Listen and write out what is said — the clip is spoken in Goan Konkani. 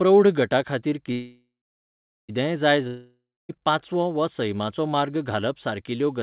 प्रौढ गटा खातीर कितेंय जाय पाचवो वा सैमाचो मार्ग घालप सारकिल्ल्यो